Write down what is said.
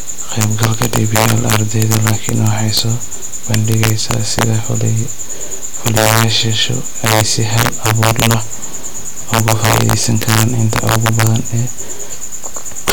ka qaybgalka DPL ee ardayda laakiin waxay soo bandhigaysaa sida fuliyayaashu ay si hal abuur leh uga faa'iidaysan karaan inta ugu badan ee ku